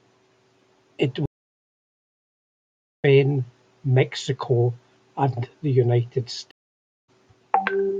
It was Spain, Mexico and the United States.